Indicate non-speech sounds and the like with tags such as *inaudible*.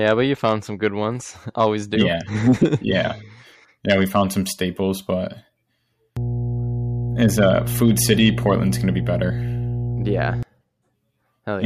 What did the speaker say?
but you found some good ones. *laughs* Always do. Yeah, *laughs* yeah, yeah. We found some staples, but as a uh, food city, Portland's going to be better. Yeah. Hell yeah.